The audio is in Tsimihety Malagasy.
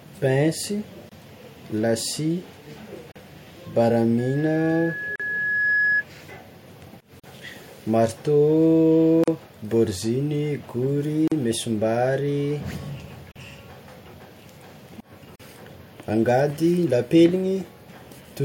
pinsy, lasia, baramina, maritô, bôriziny, bory, mesombary, angady, lapeliny,